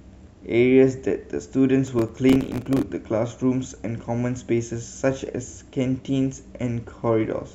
areas that the students will clean include the classrooms and common spaces such as canteens and corridors